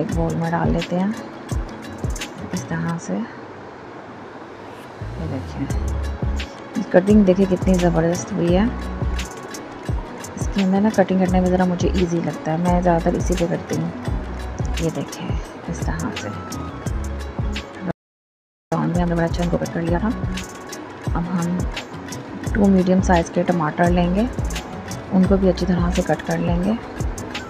एक बॉल में डाल लेते हैं इस तरह से ये देखिए कटिंग देखिए कितनी ज़बरदस्त हुई है इसके अंदर ना कटिंग करने में ज़रा मुझे इजी लगता है मैं ज़्यादातर इसी पे करती हूँ ये देखिए इस तरह से राउंड में हमने बड़ा अच्छा इनको कट कर लिया था अब हम टू मीडियम साइज़ के टमाटर लेंगे उनको भी अच्छी तरह से कट कर लेंगे